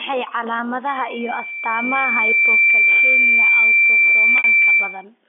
maxay calaamadaha iyo astaamaha Hypocalcemia, autosomal-ka badan?